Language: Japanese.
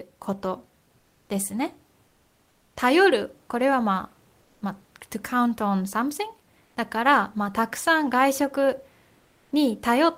ことですね。頼る、これはまあ、まあ、to count on something だから、まあ、たくさん外食に頼っ